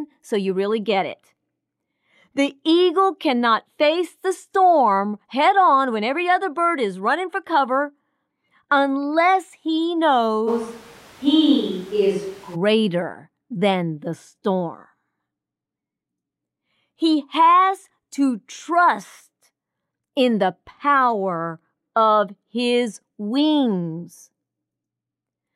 so you really get it. The eagle cannot face the storm head on when every other bird is running for cover unless he knows he is greater than the storm. He has to trust in the power of his wings.